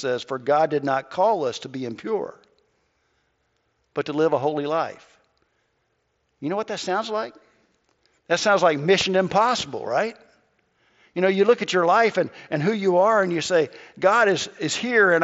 says, For God did not call us to be impure, but to live a holy life. You know what that sounds like? That sounds like mission impossible, right? You know, you look at your life and, and who you are, and you say, God is, is here and